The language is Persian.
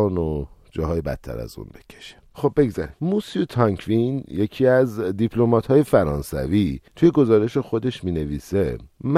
و جاهای بدتر از اون بکشه خب بگذاریم موسیو تانکوین یکی از دیپلومات های فرانسوی توی گزارش خودش می نویسه